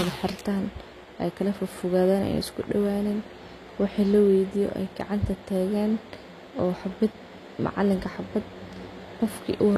xirtan oo kala fodfogadan xabad xabad gacanta